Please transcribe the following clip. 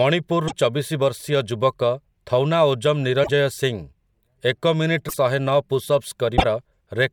ମଣିପୁରର ଚବିଶି ବର୍ଷୀୟ ଯୁବକ ଥୌନାଓଜମ୍ ନିରଞ୍ଜୟ ସିଂ ଏକ ମିନିଟରେ ଶହେନଅ ପୁଶ୍ଅପ୍ସ କରିବାର